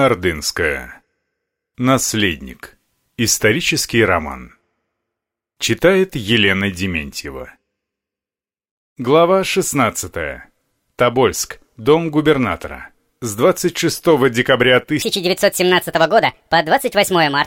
Ордынская. Наследник. Исторический роман. Читает Елена Дементьева. Глава 16. Тобольск. Дом губернатора. С 26 декабря 1917 года по 28 марта